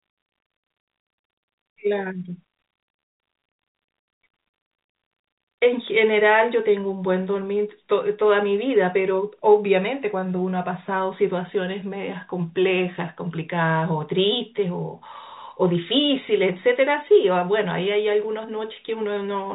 Claro. En general, yo tengo un buen dormir to- toda mi vida, pero obviamente cuando uno ha pasado situaciones medias complejas, complicadas o tristes o, o difíciles, etcétera, sí, o- bueno, ahí hay algunas noches que uno no,